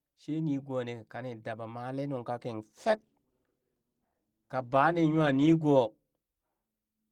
shee nigoonii kani daba malee nunkaking fek, ka banii nyanigoo